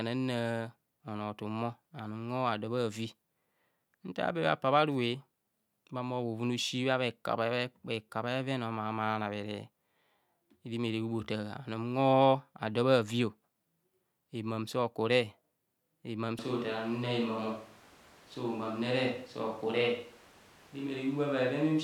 ra onotumo anum nhor ado bhavi nta be bha pabherue bha humo bheven a'ven mma humo bhanabhere rimerehub otar anum nhor ado bhavi heman so kure hemam so tar anum nna hemam somamrere so kure rimerehu bhava bheven a'osi